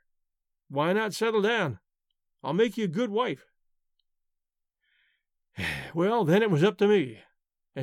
Why not settle down? I'll make you a good wife. Well, then it was up to me and